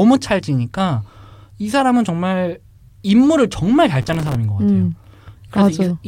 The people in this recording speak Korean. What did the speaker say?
찰지니까 이 사람은 정말 인물을 정말 잘 짜는 사람인 것 같아요. 음. 그래서 이,